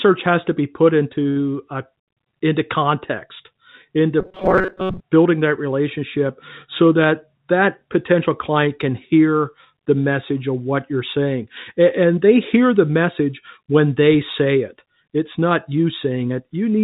has to be put into a uh, into context, into part of building that relationship, so that that potential client can hear the message of what you're saying, and, and they hear the message when they say it. It's not you saying it. You need